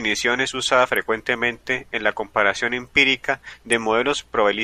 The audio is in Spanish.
definición es usada frecuentemente en la comparación empírica de modelos